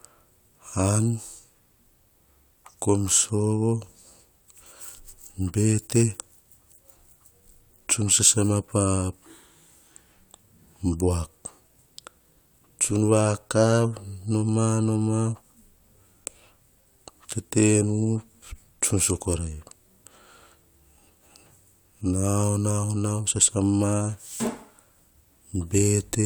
an, kom sovo bete, tsun sasama pa buak. Tsun vakav, noma, noma, tete nu tsua so korai, nau, nau, nau sasama, bete